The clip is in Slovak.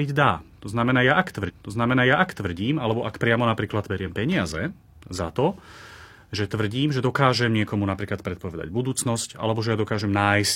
dá. To znamená, ja ak tvrdím, alebo ak priamo napríklad veriem peniaze za to, že tvrdím, že dokážem niekomu napríklad predpovedať budúcnosť, alebo že ja dokážem nájsť